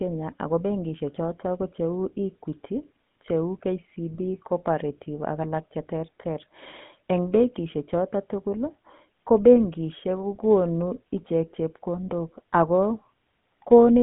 Kenya ako benkishek choton ko cheu Equity, cheu KBC, cooperative ak alak cheterter , eng benkishek choton tukul ko benkishek kokonu choton ichek chepkondok, ako konin